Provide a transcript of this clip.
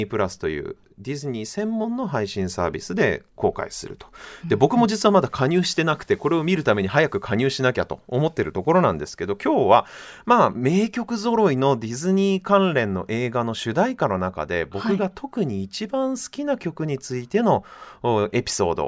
ープラスというディズニー専門の配信サービスで公開するとで僕も実はまだ加入してなくてこれを見るために早く加入しなきゃと思ってるところなんですけど今日はまあ名曲揃いのディズニー関連の映画の主題歌の中で僕が特に一番好きな曲についてのエピソード